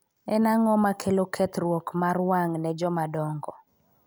En ang'o makelo kethruok mar wang' ne joma dongo?